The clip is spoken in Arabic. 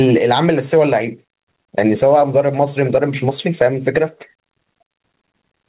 ال- العامل اللي هو اللعيب يعني سواء مدرب مصري مدرب مش مصري فاهم الفكرة؟